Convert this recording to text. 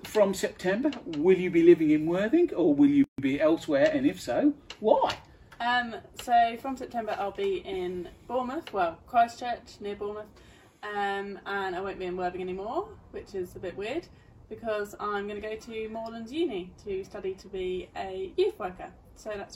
from September, will you be living in Worthing or will you be elsewhere? And if so, why? Um, so from September I'll be in Bournemouth, well Christchurch near Bournemouth, um, and I won't be in Worthing anymore, which is a bit weird because I'm going to go to Moorlands Uni to study to be a youth worker. So that's